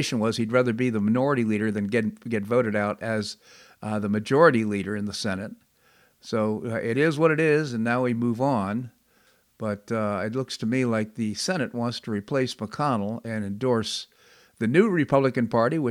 was he'd rather be the minority leader than get, get voted out as uh, the majority leader in the Senate. So uh, it is what it is, and now we move on. But uh, it looks to me like the Senate wants to replace McConnell and endorse the new Republican Party, which